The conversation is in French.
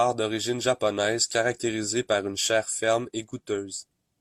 d'origine japonaise, caractérisés par une chair ferme et gouteuse.